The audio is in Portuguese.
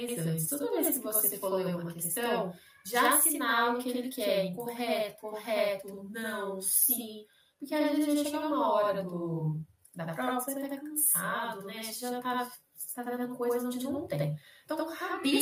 antes: toda vez que você for ler uma questão, já assinala o que ele quer, incorreto, correto, não, sim. Porque às vezes vai chegar uma hora do, da prova que você vai estar cansado, né? Você já está tá vendo coisa onde não tem. Então, rabisca